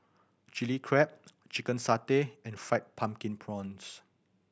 Chili Crab chicken satay and Fried Pumpkin Prawns